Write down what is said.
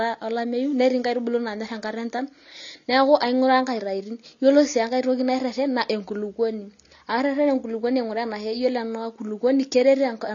alameyu , netii naanyor enkata enchan, ore sii engae tokinareren naa engulukuoni tenaa keret